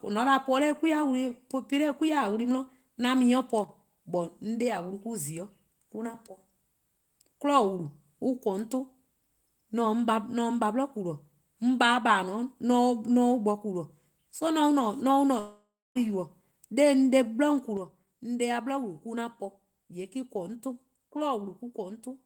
:on 'da po-ih 'de 'kwa-a wlu+ 'di 'an mu 'de :po, but 'on 'de wlu mo-: :zio', mo-: 'an po. 'Kwi'nehbo:-wlu: on :korn 'o 'ton. 'on se 'de 'on :baa' 'bli :ku-dih. 'On :baa'-a :baa' :or :ne-a 'o 'on se 'de or bo :ku-dih. So 'on se wlu yubo: 'nor 'on 'de 'bli 'on :ku-dih-a, 'on 'de-a 'bli :wlu mo-: 'an po, :yee' me-: :korn 'on 'ton, 'kwi'nehbo: :"wlu mo-: :korn 'o 'ton.